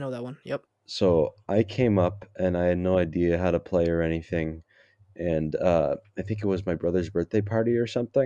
know that one. Yep. So I came up and I had no idea how to play or anything and uh, I think it was my brother's birthday party or something.